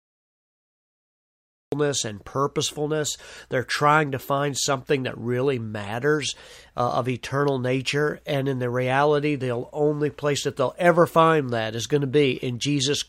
meaningfulness and purposefulness, they're trying to find something that really matters uh, of eternal nature. And in the reality, the only place that they'll ever find that is going to be in Jesus